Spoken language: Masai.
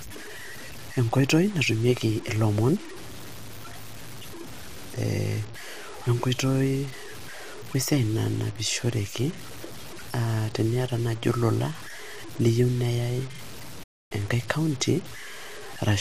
Enkoitoi natumieki ilomon ee o esiai nanpishoreki aa teniata naai olola liyieu neyai enkai county